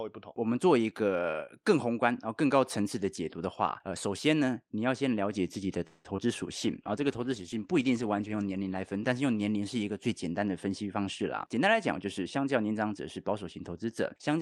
微不同？我们做一个更宏观然后更高层次的解读的话，呃，首先呢，你要先了解自己的投资属性啊。这个投资属性不一定是完全用年龄来分，但是用年龄是一个最简单的分析方式啦。简单来讲，就是相较年长者是保守型投资者，相